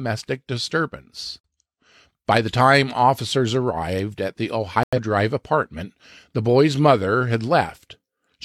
domestic disturbance. By the time officers arrived at the Ohio Drive apartment, the boy's mother had left.